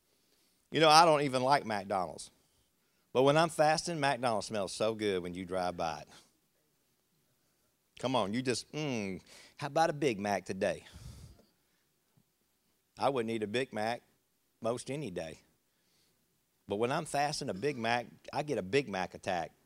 You know, I don't even like McDonald's. But when I'm fasting, McDonald's smells so good when you drive by it. Come on, you just, mmm, how about a Big Mac today? I wouldn't eat a Big Mac most any day. But when I'm fasting a Big Mac, I get a Big Mac attack